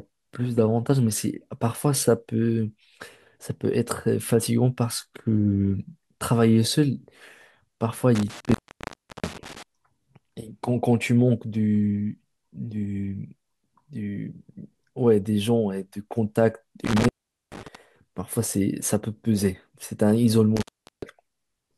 plus d'avantages, mais c'est, parfois ça peut, ça peut être fatigant parce que travailler seul, parfois Et quand, quand tu manques du, du, du, ouais, des gens et de contact parfois c'est, ça peut peser. C'est un isolement